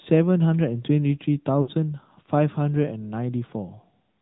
seven hundred and twenty three thousand five hundred and ninety four